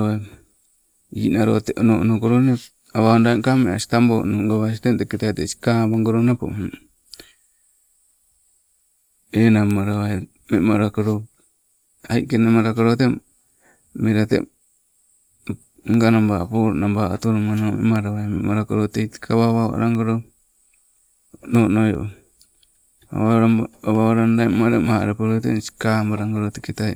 malawai, ninalo tee ono ono kolo nee awa loida o ne eng kame as, taboo nangoo gawas teng teketai tee sikabagolo napo enangmalawai memalakolo ii kenemalakolo teng nganaba poloo nabaa otolomano memalawai memalakolo tei tekaa wau wau alagolo ono onoi awa owalanda eng madomadopoloi teng sika balangolo teketai